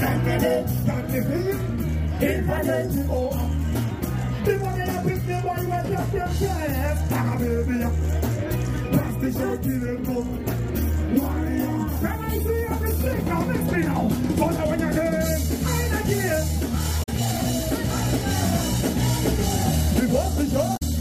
Thank you Ah, baby, that's the I you,